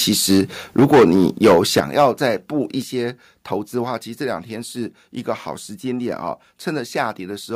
其实，如果你有想要再布一些投资的话，其实这两天是一个好时间点啊，趁着下跌的时